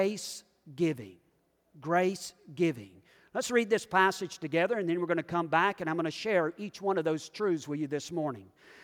grace giving. Grace giving. Let's read this passage together, and then we're going to come back, and I'm going to share each one of those truths with you this morning.